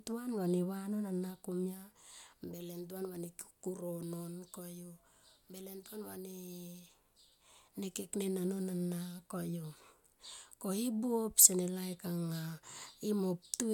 vane vanon ana komianama, beletuan vane kuroiem belentua vane keknen anon ana koyu ko i buop senen laik anga i mo ptu